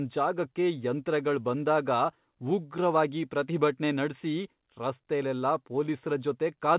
ಜಾಗಕ್ಕೆ ಯಂತ್ರಗಳ್ ಬಂದಾಗ ಉಗ್ರವಾಗಿ ಪ್ರತಿಭಟ್ನೆ ನಡ್ಸಿ ರಸ್ತೆಲೆಲ್ಲ ಪೊಲೀಸ್ರ ಜೊತೆ